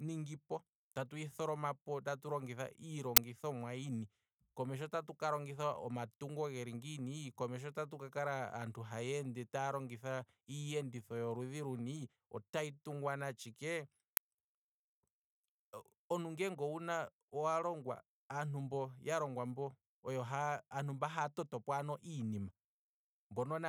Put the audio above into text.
ningipo, tatu yi tholomapo tatu longitha iilongithomwa yini, komesho otatu klongitha omatungo geli ngiini, komesho otatu ka kala aantu haya ende taya longitha iiyenditho yoludhi luni, otayi tungwa natshike, omuntu ngeenge owuna, owa longwa aantu mbo yalongwa mbo oyo haa, aantu mba haya totopo iinima mbono nayo